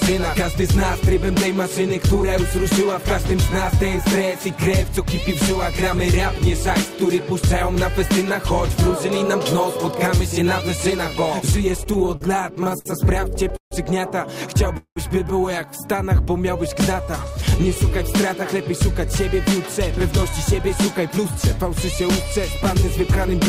wyżynach Każdy z nas trybem tej maszyny, która już ruszyła W każdym z nas ten stres i krew, co kipi w żyłach Gramy rap, nie szajs, który puszczają na festynach Choć wróżyli nam dno, spotkamy się na wyżynach Bo żyjesz tu od lat, masa spraw cię przygniata Chciałbyś by było jak w Stanach, bo miałbyś gnata Nie szukać w stratach, lepiej szukać siebie w jutrze Pewności siebie szukaj w lustrze, fałszy się ustrze Panny z wypchanym